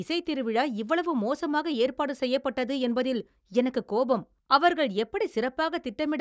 இசைத் திருவிழா இவ்வளவு மோசமாக ஏற்பாடு செய்யப்பட்டது என்பதில் எனக்குக் கோபம். அவர்கள் எப்படி சிறப்பாக திட்டமிடாமல்